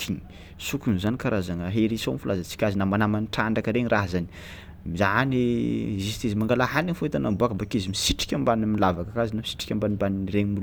sokiny zany karazagna hérisson filazantsika azy namanaman'ny trandraka regny raha zany, zany juste izy mangala haniny fao hitanao miboàka bakeo izy misitriky ambany am'lavaka karaha zany na misitriky ambanimban'iregny